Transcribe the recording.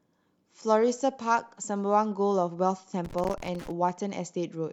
Florissa Park Sembawang God of Wealth Temple and Watten Estate Road